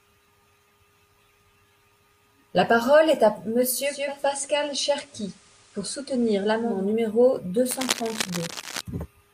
La parole est à Monsieur Pascal Cherki, pour soutenir l’amendement numéro deux cent trente-deux.